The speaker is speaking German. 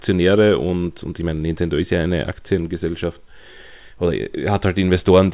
Aktionäre und, und ich meine, Nintendo ist ja eine Aktiengesellschaft oder hat halt Investoren, die